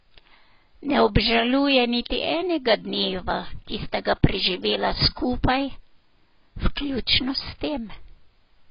Ne obžaluje niti enega dneva, ki sta ga preživela skupaj, vključno s tem.